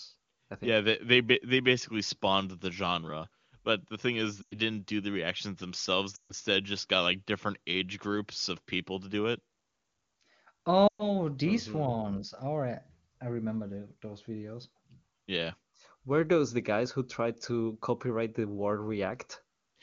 I think. Yeah, they they they basically spawned the genre. But the thing is, didn't do the reactions themselves. instead just got like different age groups of people to do it. Oh, these mm-hmm. ones. All oh, right, I remember the, those videos. Yeah. Were those the guys who tried to copyright the word "react"?